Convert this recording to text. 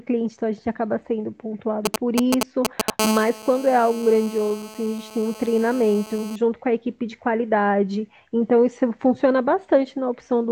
o cliente, então a gente acaba sendo pontuado por isso, mas quando é algo grandioso, assim, a gente tem um treinamento junto com a equipe de qualidade. Então isso funciona bastante na opção do